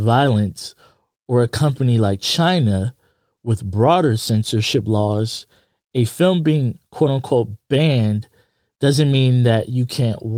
violence, or a company like China with broader censorship laws, a film being quote unquote banned doesn't mean that you can't